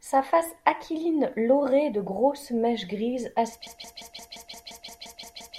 Sa face aquiline laurée de grosses mèches grises aspirait